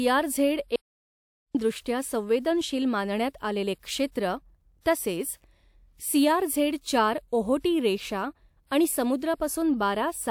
CRZ पर्यावरणदृष्टया संवेदनशील मानण्यात आलेले क्षेत्र, तसेच सीआरझेड चार ओहोटी रेषा आणि समुद्रापासून बारा